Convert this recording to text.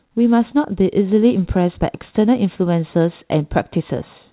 we must not be easily impressed by external influences and practices